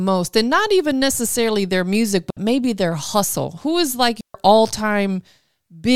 most? And not even necessarily their music, but maybe their hustle. Who is like all time big